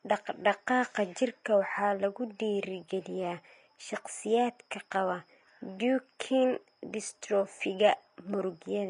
Dhaqdhaqaaqa jirka waxaa lagu dhiirigeliyaa shakhsiyaadka qaba Duchenne dystrophiga murugyada